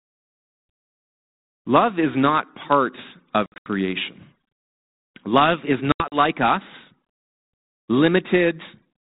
Love is not part of creation. Love is not like us, limited,